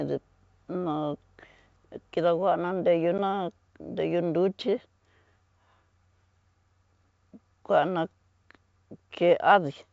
no kidakuana nroyoná neoyó nruxhii, kuana ké adii,